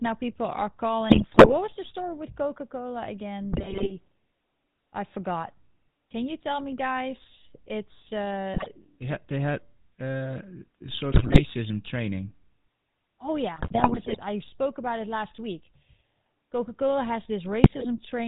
now people are calling for what was the story with Coca-Cola again? They I forgot. Can you tell me guys? It's uh they had they had uh sort of racism training Oh, yeah, that was it. I spoke about it last week. Coca Cola has this racism training